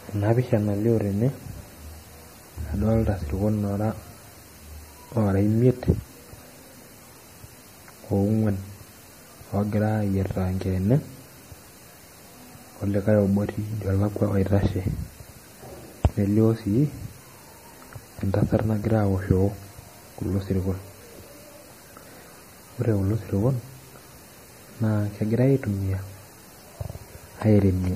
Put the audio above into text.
enapisha nalio tene, adolta sirkon ora imiet, ong'uan, ogira ayiataa enkeene, olikae obo olakwa oitashe. Nelio si, entasat nagira awoshoo kulo sirkon. Ore kulo sirkon, naa kegirai aitumia, airemie